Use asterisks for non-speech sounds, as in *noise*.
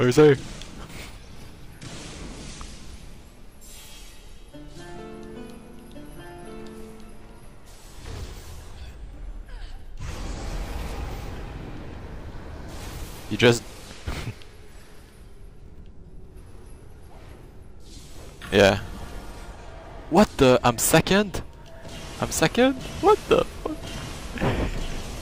Where's he? You just... *laughs* yeah. What the? I'm second? I'm second? What the? *laughs*